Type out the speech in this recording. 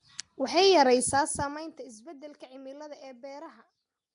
Waxay yaraysaa saamaynta isbeddelka cimilada ee beeraha.